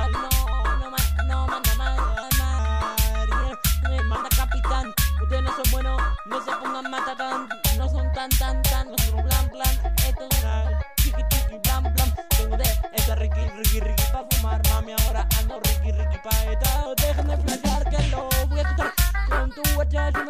Ricky Ricky pa' fumar, mami ahora ando Ricky riqui pa' esto Déjame flashear que lo voy a quitar Con tu guacha